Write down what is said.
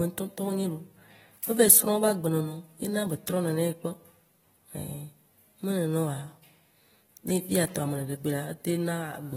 ŋtɔŋtɔŋ wo nyi looo. Eva yi srɔ̃ wo be agbenɔnɔ ye na be trɔ nene ye kpɔ. Ne me nenema o oa, ne fiya tɔ me ɖeɖe kpo le lea, eteŋ na agblewoa